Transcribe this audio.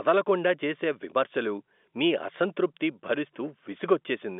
వదలకుండా చేసే విమర్శలు, మీ అసంతృప్తి భరిస్తూ విసుగొచ్చేసింది.